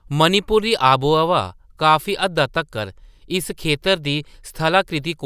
मणिपुर दी आबोहवा काफी हद्दा तक्कर इस खेतर दी स्थलाकृति